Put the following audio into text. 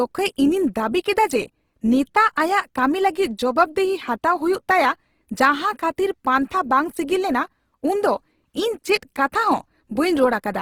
ᱡᱚᱠᱷᱮᱡ ᱤᱧᱤᱧ ᱫᱟᱹᱵᱤ ᱠᱮᱫᱟ ᱡᱮ ᱱᱮᱛᱟ ᱟᱭᱟᱜ ᱠᱟᱹᱢᱤ ᱞᱟᱹᱜᱤᱫ ᱡᱚᱵᱟᱵᱽᱫᱤᱦᱤ ᱦᱟᱴᱟᱣ ᱦᱩᱭᱩᱜ ᱛᱟᱭᱟ ᱡᱟᱸᱦᱟ ᱠᱷᱟᱹᱛᱤᱨ ᱯᱟᱱᱛᱷᱟ ᱵᱟᱝ ᱥᱤᱜᱤᱞ ᱞᱮᱱᱟ, ᱩᱱᱫᱚ ᱤᱧ ᱪᱮᱫ ᱠᱟᱛᱷᱟ ᱦᱚᱸ ᱵᱟᱹᱧ ᱨᱚᱲ ᱟᱠᱟᱫᱟ